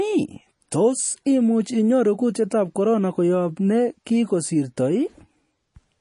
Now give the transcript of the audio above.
tos imuch inyoru kutiet ab Korona koyob ne kigosirto iih?